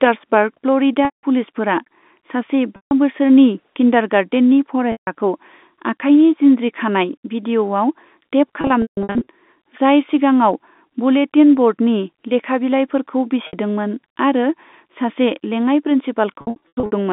Petersburg, Florida पुलिसफोरा सासे बोसोरनि किन्डारगार्टेननि फरायसाखौ आखायनि जिनज्रि खानाय भिदिय'याव टेप खालामदोंमोन, जाय सिगाङाव बुलेटिन बर्डनि लेखाबिलायफोरखौ बिसिदोंमोन आरो सासे लेङाय प्रिन्सिपालखौ सौदोंमोन।